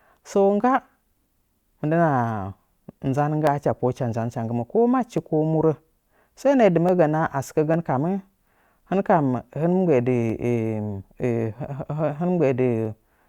So, ngga mɨndən nzan ngga hɨcha pohəə hɨcha nggɨmadɨ ko madɨchi ko murə. Səə nəə dɨməə ganə a sɨkəgən kammɨ, hɨn kam hɨn mɨ mgbə'ə dɨ mɨ